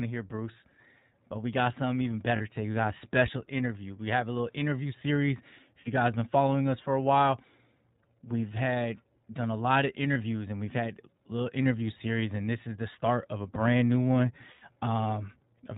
to hear Bruce. But we got something even better today. We got a special interview. We have a little interview series. If guys been following us for a while, we've had done a lot of interviews and we've had little interview series and this is the start of a brand new one um, a